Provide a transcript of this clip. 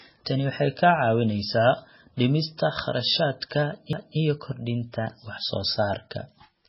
Tani waxay kaa caawinaysaa dhimista kharashaadka iyo kordhinta wax soo saarka.